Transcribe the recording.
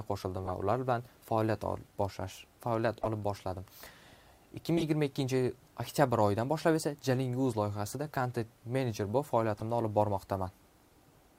qo'shildim va ular bilan faoliyat boshlash faoliyat olib boshladim 2022 oktyabr oyidan boshlab esa jalinguz loyihasida content menejer bo'lib faoliyatimni olib bormoqdaman